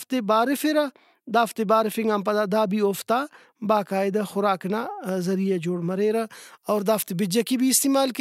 بارِفرہ دافتے بارِفنگان پدا دا بھی اوفتا باقاعدہ خوراک نا ذریعہ جوڑ مریرہ اور دافتے بِج ئکے بھی استعمال